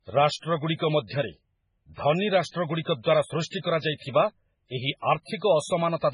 ରାଷ୍ଟ୍ରଗୁଡ଼ିକ ମଧ୍ୟରେ, ଧନୀ ରାଷ୍ଟ୍ରଗୁଡ଼ିକ ଦ୍ୱାରା ସୃଷ୍ଟି କରାଯାଇଥିବା ଏହି ଆର୍ଥିକ ଅସମାନତା